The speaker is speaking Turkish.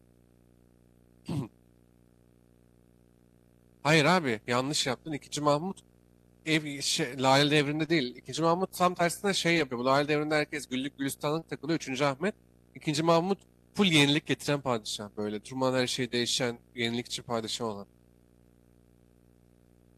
Hayır abi yanlış yaptın. 2. Mahmut ev, şey, Lale devrinde değil. 2. Mahmut tam tersine şey yapıyor. Bu Lale devrinde herkes güllük gülistanlık takılıyor. Üçüncü Ahmet 2. Mahmut full yenilik getiren padişah. Böyle durmadan her şey değişen yenilikçi padişah olan.